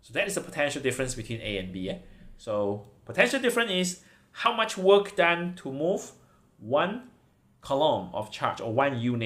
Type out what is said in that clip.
So that is the potential difference between A and B. Eh? So potential difference is how much work done to move one coulomb of charge or one unit